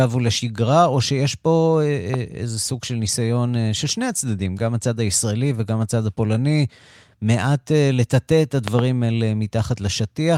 שבו לשגרה, או שיש פה אה, אה, איזה סוג של ניסיון אה, של שני הצדדים, גם הצד הישראלי וגם הצד הפולני, מעט אה, לטאטא את הדברים האלה מתחת לשטיח,